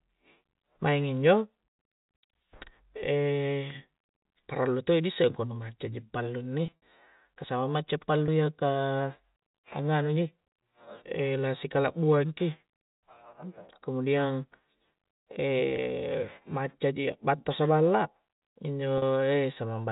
maing injo parallu to'i disse angkua nu macca ji pallu inni ka sampang macca i pallu iya ka angnganu ji la ki sikalakuang ki kemudiang macca ji akbttasa balla injo samang